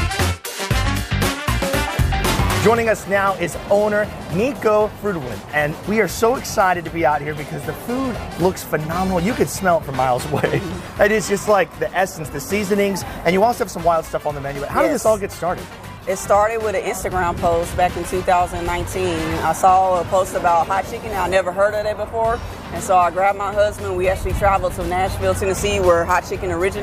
Joining us now is owner Nico Frudwin. and we are so excited to be out here because the food looks phenomenal. You can smell it from miles away. it is just like the essence, the seasonings, and you also have some wild stuff on the menu. How yes. did this all get started? It started with an Instagram post back in 2019. I saw a post about hot chicken. I never heard of that before. And so I grabbed my husband. We actually traveled to Nashville, Tennessee, where hot chicken originated.